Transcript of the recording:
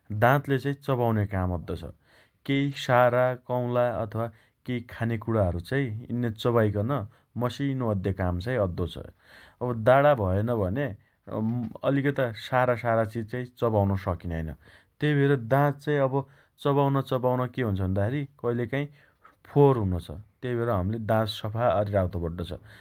। दाँतले चपाउने काम अद्दो छ । केइ सारा कौला अथवा केइ खाने कुणाहरु चाइ यिन्ने चपाइकन मसिनो अद्दे काम चाइ अद्दो छ । अब दाणा भएन भने सारा सारा चिजचपाउन सकिनैन । तेइ भएर दाँत चाइ अब चपाउन चपाउन के हुन्छ भन्दाखेरी फोहोर हुनोछ । तेइ भएर हम्ले दाँत सफा अरिराख्तो पड्डो छ ।